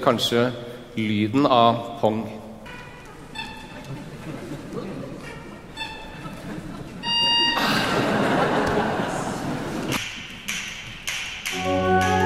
kanskje lyden av pong.